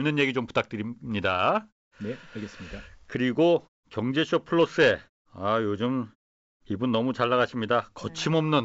얘기 좀 부탁드립니다. 네, 알겠습니다. 그리고 경제쇼 플러스에 아 요즘 이분 너무 잘 나가십니다. 거침없는